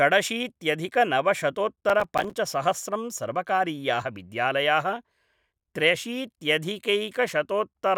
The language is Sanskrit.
षडशीत्यधिकनवशतोत्तरपञ्चसहस्रं सर्वकारीयाः विद्यालयाः, त्र्यशीत्यधिकैकशतोत्तराष्टसहस्रं